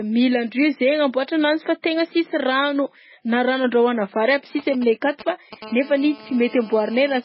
mila andrio zahay hagnamboatra anazy fa tena sisy rano, na rano andrahoàna vary aby sisy aminay akato fa nefany i tsy mety amboarinay raha